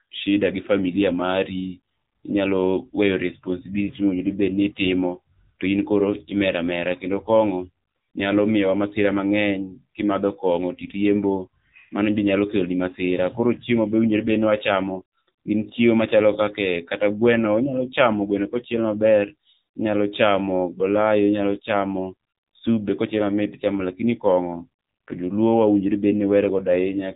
shida gi familia mari, inyalo weyo responsibility monego bed ni itmo, in koro imer amera, kendo kongo nyalo miyowa masira maber, kimadho kongo to iriembo, mano benyalo keloni masira. Koro chiemo mowinjore bedni wachamo gin chiemo machalo kaka kata gweno, inyalo chamo gweno kochiel maber, inyalo chamo olayo, inyalo chamo sup be kochiel mamit ichamo lakini kongo joluo owinjo obed ni werego ahinya.